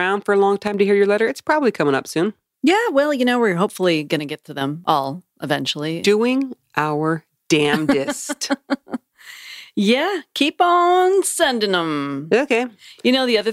around for a long time to hear your letter, it's probably coming up soon. Yeah, well, you know, we're hopefully going to get to them all eventually. Doing our damnedest. yeah, keep on sending them. Okay. You know, the other